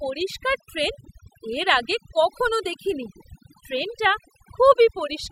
পরিষ্কার ট্রেন এর আগে কখনও দেখিনি! ট্রেনটা খুবই পরিষ্কার!